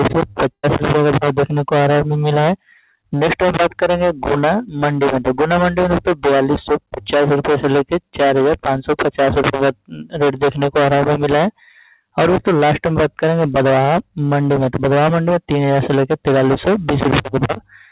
सौ पचास रुपये का भाव देखने को आर में मिला है नेक्स्ट में बात करेंगे गुना मंडी में तो गुना मंडी में दोस्तों बयालीस सौ पचास रुपये से लेके चार हज़ार पाँच सौ पचास रुपये का रेट देखने को आर में मिला है और दोस्तों लास्ट में बात करेंगे बदवा मंडी में तो बदवा मंडी में तीन हज़ार से लेकर तिरालीस सौ बीस रुपये का भाव